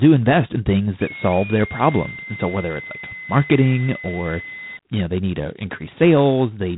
do invest in things that solve their problems and so whether it's like marketing or you know they need to increase sales they